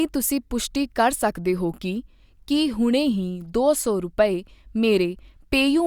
ਤੁਸੀਂ ਪੁਸ਼ਟੀ ਕਰ ਸਕਦੇ ਹੋ ਕਿ ਕੀ ਹੁਣੇ ਹੀ ਦੋ ਸੌ ਰੁਪਏ ਮੇਰੇ